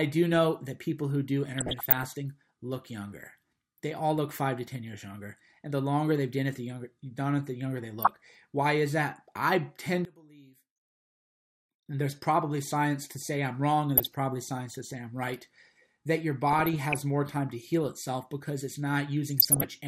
do know that people who do intermittent fasting look younger. They all look five to ten years younger, and the longer they've done it, the younger done it, the younger they look. Why is that? I tend to believe, and there's probably science to say I'm wrong, and there's probably science to say I'm right, that your body has more time to heal itself because it's not using so much